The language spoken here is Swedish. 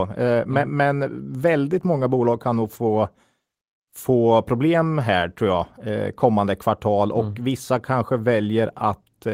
eh, mm. men, väldigt många bolag kan nog få få problem här tror jag kommande kvartal och mm. vissa kanske väljer att